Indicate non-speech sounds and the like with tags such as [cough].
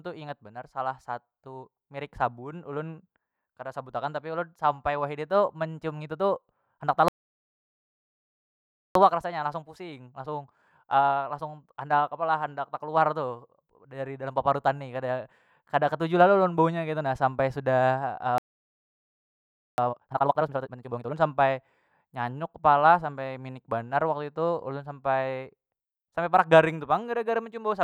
tu ingat banar salah satu merek sabun ulun kada sabut akan tapi ulun sampai wahini tu mencium ngitu tu handak taluak rasanya langsung pusing langsung [hesitation] langsung andak apa lah andak takaluar tu dari dalam paparutan ni kada- kada katuju lalu lawan baunya ketu nah sampai sudah [hesitation] handak taluak tarus misal [hesitation] mencium bau nang itu ulun sampai nyanyuk kepala sampai minik banar waktu itu ulun sampai- sampai parak garing tu pang gara- gara mencium bau